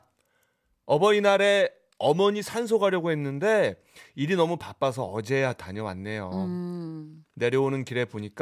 어버이날에 어머니 산소 가려고 했는데 일이 너무 바빠서 어제야 다녀왔네요. 음. 내려오는 길에 보니까